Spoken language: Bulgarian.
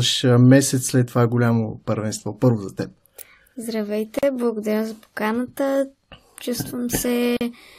месец след това голямо първенство? Първо за теб. Здравейте, благодаря за поканата. Чувствам се